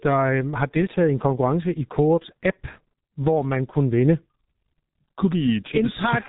der øh, har deltaget i en konkurrence i Coops app, hvor man kunne vinde. Cookie chips. En pakke